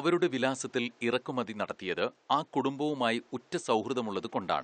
അവരുടെ വിലാസത്തിൽ ഇറക്കുമതി നടത്തിയത് ആ കുടുംബവുമായി ഉറ്റ സൗഹൃദമുള്ളതുകൊണ്ടാണ്